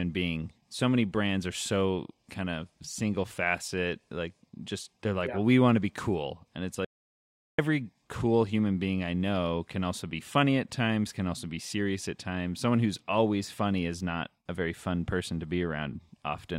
being so many brands are so kind of single facet like just they're like yeah. well we want to be cool and it's like every cool human being i know can also be funny at times can also be serious at times someone who's always funny is not a very fun person to be around often